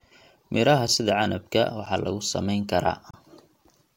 Midhaha miraha sida canabka waa lagu samayn karaa.